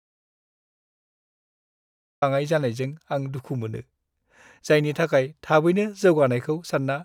बाङाइ जानायजों आं दुखु मोनो, जायनि थाखाय थाबैनो जौगानायखौ सान्ना